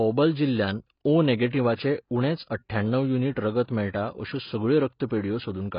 थौबल जिल्ल्यांत ओ नेगेटिव्हाचें उणेच अठ्ठावन्न युनिट रगत मेळटा अश्यो सगळ्यो रक्तपेढयो सोदून काड.